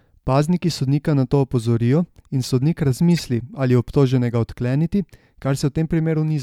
pazniki sodnika na to opozorijo, in sodnik razmisli, ali obtoženega odkleniti, kar se v tem primeru ni